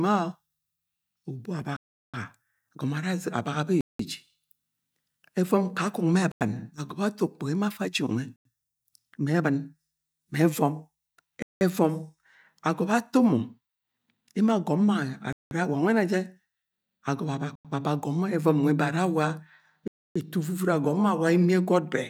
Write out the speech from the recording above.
ma obu abaga agomo ara abaga beji, evom kakong ma ebin wa agoba ato okpuga emo afa aji nwe me ebin ma evom, evom agoba ato mo emo agom mo ara, wa mwe je agoba abakpa be agom evom nwe be orra etu uviviri awa imie egot be